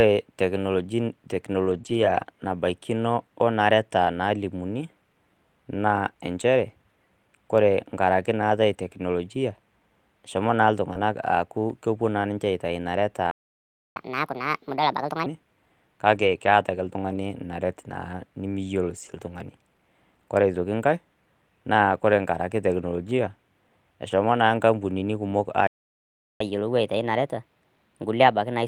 teknolojin teknolojia abaikino onareta nalimuni naa enchere kore nkaraki naatae teknolojia eshomo naa iltung'anak aaku kopuo naa ninche aitai inareta naaku naa mudol abaki iltung'ani kake keeta aake iltung'ani naret naa nimiyiolo sii iltung'ani kore sii nkae naa kore nkaraki teknolojia eshomo naa nkampunini kumok ayiolou aitai inareta nkulie abaki